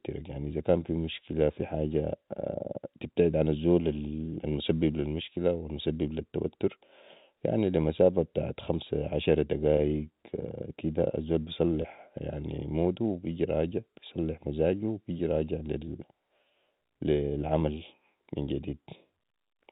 إذا كان في مشكلة في حاجه تبتعد عن الزول المسبب لي المشكله والمسبب لي التوتر يعني لي مسافة بتاعت خمسه عشره دقائق كده الزول بصلح مزاجو وبجي راجع لي العمل من جديد